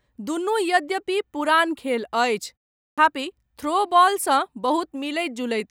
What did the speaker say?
दुनू, यद्यपि पुरान खेल अछि, तथापि थ्रो बॉलसँ बहुत मिलैत जुलैत